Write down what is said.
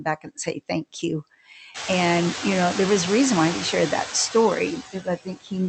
back and say, Thank you. And, you know, there was a reason why he shared that story because I think he